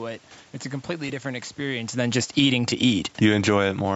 it, it's a completely different experience than just eating to eat. You enjoy it more.